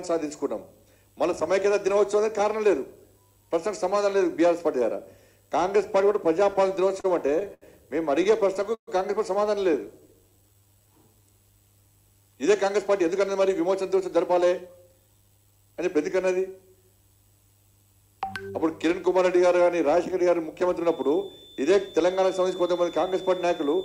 సాధించుకున్నాం మళ్ళీ సమైక్యత దినోత్సవం అనేది కారణం లేదు ప్రశ్నకు సమాధానం లేదు బీఆర్ఎస్ పార్టీ ద్వారా కాంగ్రెస్ పార్టీ కూడా ప్రజాపాలన దినోత్సవం అంటే మేము అడిగే ప్రశ్నకు కాంగ్రెస్ పార్టీ సమాధానం లేదు ఇదే కాంగ్రెస్ పార్టీ ఎందుకన్నది మరి విమోచన దినోత్సవం జరపాలి అని ఎందుకన్నది అప్పుడు కిరణ్ కుమార్ రెడ్డి గారు కానీ రాజశేఖర్ గారు ముఖ్యమంత్రి ఉన్నప్పుడు ఇదే తెలంగాణకు సంబంధించి కొంతమంది కాంగ్రెస్ పార్టీ నాయకులు ఏ